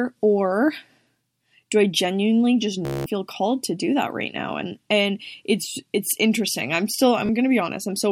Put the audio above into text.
or do I genuinely just not feel called to do that right now? And and it's it's interesting. I'm still I'm gonna be honest, I'm still